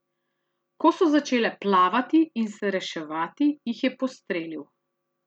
Ko so začele plavati in se reševati, jih je postrelil.